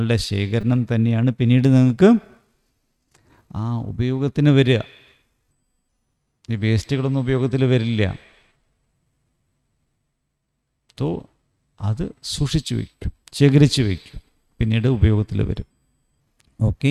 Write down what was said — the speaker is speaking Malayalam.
ശേഖരണം തന്നെയാണ് പിന്നീട് നിങ്ങൾക്ക് ആ ഉപയോഗത്തിന് വരിക ഈ വേസ്റ്റുകളൊന്നും ഉപയോഗത്തിൽ വരില്ല തോ അത് സൂക്ഷിച്ചു വയ്ക്കും ശേഖരിച്ചു വയ്ക്കും പിന്നീട് ഉപയോഗത്തിൽ വരും ഓക്കെ